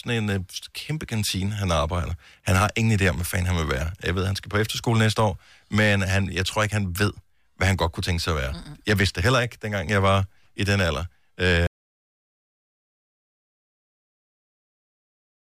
sådan en øh, kæmpe kantine, han arbejder. Han har ingen idé om, hvad fanden han vil være. Jeg ved, han skal på efterskole næste år, men han, jeg tror ikke, han ved, hvad han godt kunne tænke sig at være. Mm-hmm. Jeg vidste heller ikke, dengang jeg var i den alder. Øh,